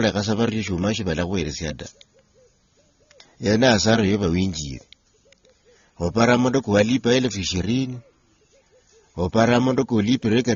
tsa vario shiumakho shivalakhuelesia ta, eyo ne asara yova winjile. opara amang’ondo kowalipa elufu shirini, olapara mang’ondo kolopile